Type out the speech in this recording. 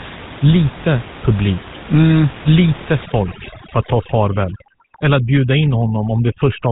lite publik, mm. lite folk för att ta farväl. Eller att bjuda in honom om det är första